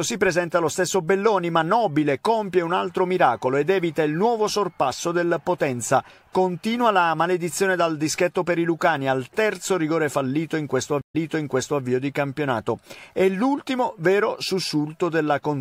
si presenta lo stesso Belloni, ma Nobile compie un altro miracolo ed evita il nuovo sorpasso del Potenza. Continua la maledizione dal dischetto per i Lucani al terzo rigore fallito in questo avvio di campionato. È l'ultimo vero sussulto della